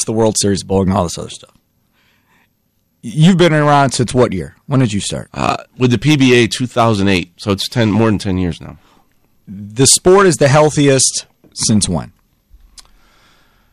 to the World Series bowling and all this other stuff. You've been around since what year? When did you start? Uh, with the PBA, 2008. So it's ten more than 10 years now. The sport is the healthiest since when?